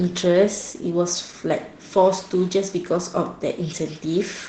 interest it was like forced to just because of that incentive